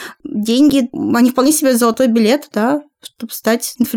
деньги, они вполне себе золотой билет, да, чтобы стать